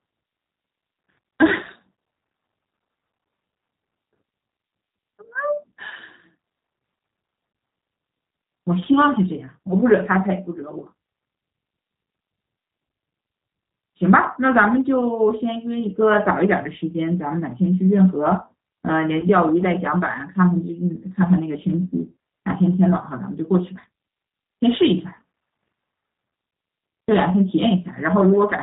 我希望是这样，我不惹他，他也不惹我，行吧？那咱们就先约一个早一点儿的时间，咱们哪天去运河，呃，连钓鱼带桨板，看看最近，看看那个天气，哪天天暖和，咱们就过去吧，先试一下。对呀，先体验一下，然后如果赶